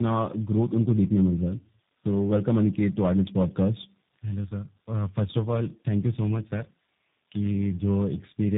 growth उनको देखने मिल रहा है so welcome Aniket to idols podcast hello sir first of all thank you so much sir कि जो एक्सपीरियंस